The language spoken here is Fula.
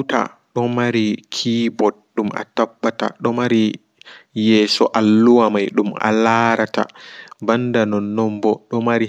domari keyɓoard dum atappata domari yeso alluha mai dum alarata ɓanda nonno ɓo domari